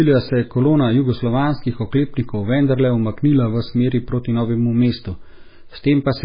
julija se je kolona jugoslovanskih oklepnikov vendarle umaknila v smeri proti Novemu mestu, s tem pa